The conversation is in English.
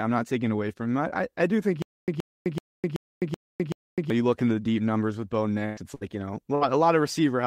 I'm not taking away from him. I, I do think he you look into the deep numbers with Bo Nix, it's like you know a lot a lot of receiver